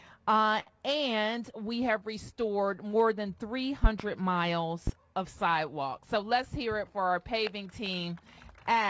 Uh, and we have restored more than 300 miles of sidewalk. So let's hear it for our paving team at